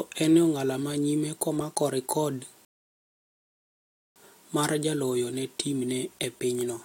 en eong'ala manyime komako rekodi mar jaloyo ne timne e pinyeno.